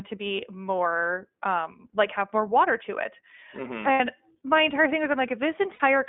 to be more um like have more water to it. Mm-hmm. And my entire thing is I'm like if this entire